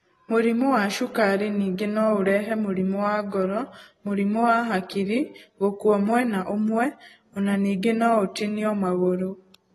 Mũrimũ wa cukari ningĩ no ũrehe mũrimũ wa ngoro, mũrimũ wa hakiri gũkua mwena ũmwe ona ningĩ no ũtinio magũrũ.